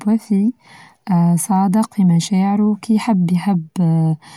وفي آآ صادق في مشاعره كيحب يحب آآ